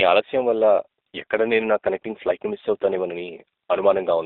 ఆలస్యం వల్ల ఎక్కడ నేను నా కనెక్టింగ్ ఫ్లైట్ను మిస్ అవుతానేమోనని అనుమానంగా